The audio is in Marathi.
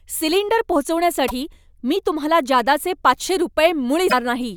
सिलिंडर पोचवण्यासाठी मी तुम्हाला जादाचे पाचशे रुपये मुळीच देणार नाही.